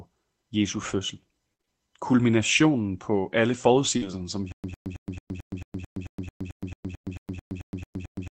Jesu fødsel. Kulminationen på alle forudsigelserne, som vi